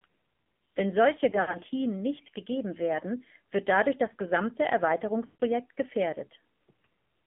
Wenn solche Garantien nicht gegeben werden, wird dadurch das gesamte Erweiterungsprojekt gefährdet.